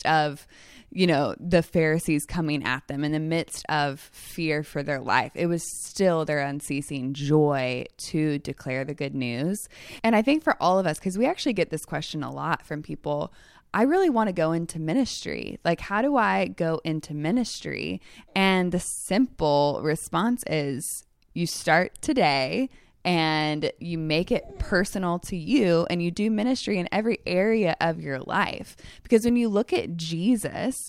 of, you know, the Pharisees coming at them, in the midst of fear for their life. It was still their unceasing joy to declare the good news. And I think for all of us, because we actually get this question a lot from people I really want to go into ministry. Like, how do I go into ministry? And the simple response is you start today and you make it personal to you and you do ministry in every area of your life. Because when you look at Jesus,